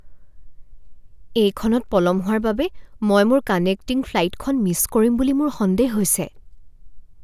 এইখনত পলম হোৱাৰ বাবে মই মোৰ কানেক্টিং ফ্লাইটখন মিছ কৰিম বুলি মোৰ সন্দেহ হৈছে।